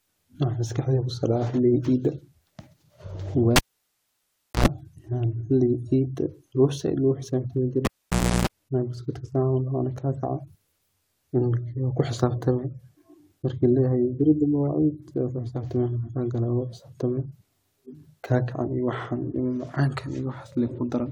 Waxa maskax deyda kusodaca wagi cidda ,wagi xilga cidda aa lagu xisab tami jire ,buskudka, kakaca waad ku xisabtami ,marki laleyahay bari danbe waa ciid zaid aya logu xisab tami ,kakacan lee iyo macmacankan iyo waxaan lee kudaran.